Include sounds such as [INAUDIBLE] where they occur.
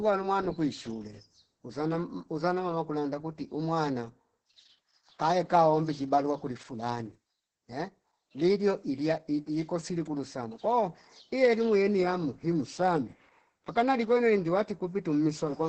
luwamuwa nukwi shule [NOISE] muzana uzana mama kulonda kuti umwana [NOISE] aya kaombi chibalua kuli fulani ehh livyo ilia ii- iikosile kulu sana ko ielimu yene ya muhimu sana pakan likwene wendi wati kupiti misona kwa